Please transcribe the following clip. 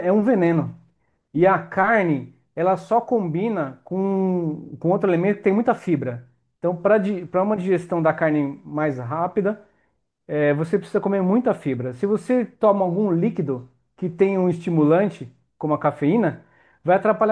é um veneno. E a carne, ela só combina com, com outro alimento que tem muita fibra. Então, para para uma digestão da carne mais rápida, é, você precisa comer muita fibra. Se você toma algum líquido que tem um estimulante, como a cafeína, vai atrapalhar